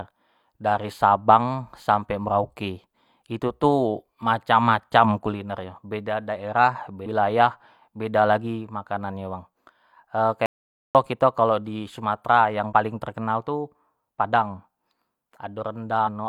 dari sabang sampe merauke, itu tu macam-macam kuliner nyo beda daerah beda wilayah beda lagi makanannyo bang, kayak kito kalo di sumatera tu yang paling terkenal tu padang, ado rendang sano,